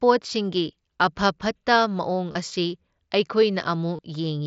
ꯄꯣꯠꯁꯤꯡꯒꯤ ꯑꯐ ꯐꯠꯇ ꯃꯑꯣꯡ ꯑꯁꯤ ꯑꯩꯈꯣꯏꯅ ꯑꯃꯨꯛ ꯌꯦꯡꯢ꯫